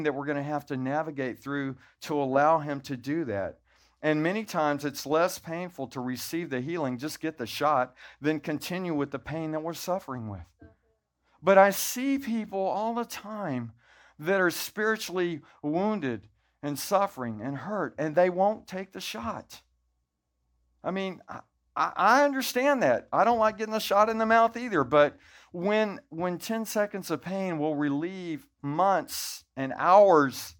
that we're going to have to navigate through to allow Him to do that. And many times it's less painful to receive the healing, just get the shot, than continue with the pain that we're suffering with. But I see people all the time that are spiritually wounded and suffering and hurt, and they won't take the shot. I mean, I, I understand that. I don't like getting a shot in the mouth either, but when when 10 seconds of pain will relieve months and hours